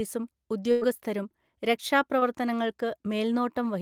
ഉദ്യോഗസ്ഥരും രക്ഷാപ്രവർത്തനങ്ങൾക്ക് മേൽനോട്ടം